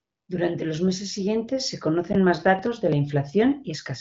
Durante los meses siguientes se conocen más datos de inflación y escasez.